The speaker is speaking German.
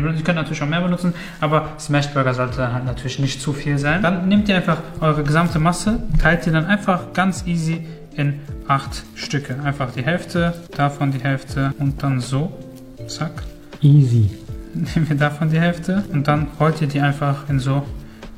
benutzt. Ihr könnt natürlich auch mehr benutzen, aber Smash Burger sollte dann halt natürlich nicht zu viel sein. Dann nehmt ihr einfach eure gesamte Masse, teilt ihr dann einfach ganz easy in 8 Stücke. Einfach die Hälfte, davon die Hälfte und dann so. Zack. Easy nehmen wir davon die Hälfte und dann rollt ihr die einfach in so